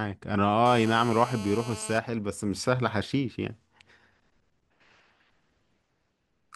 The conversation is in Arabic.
معاك انا اه أي نعم الواحد بيروح الساحل بس مش سهل حشيش يعني